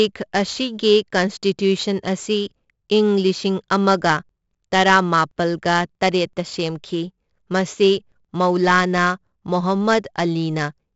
ꯑꯁꯤꯒꯤ ꯀꯟꯁꯇꯤꯇ꯭ꯌꯨꯁꯟ ꯑꯁꯤ ꯏꯪ ꯂꯤꯁꯤꯡ ꯑꯃꯒ ꯇꯔꯥꯃꯥꯄꯜꯒ ꯇꯔꯦꯠꯇ ꯁꯦꯝꯈꯤ, ꯃꯁꯤ ꯃꯧꯂꯥꯅꯥ ꯃꯣꯍꯝꯃꯗ ꯑꯂꯤꯅ